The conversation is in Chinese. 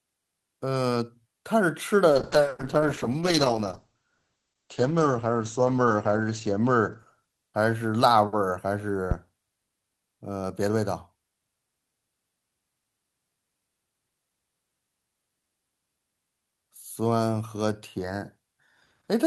呃，它是吃的，但是它是什么味道呢？甜味儿还是酸味儿，还是咸味儿，还是辣味儿，还是呃别的味道？酸和甜。哎，它